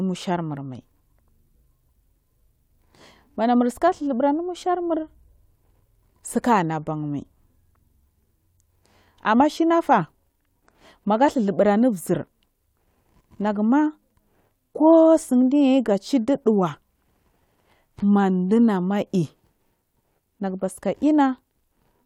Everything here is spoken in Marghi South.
anunush rmurmar manamusika elluzubu a umusharmu tsik anabanmai amma shinafa maga chizubu anu zir naguma kuw tsinchiyeyu gachi ɗi ɗhuwa ma ɗunga’i negubasika ina